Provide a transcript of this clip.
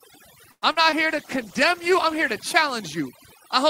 I'm not here to condemn you, I'm here to challenge you. I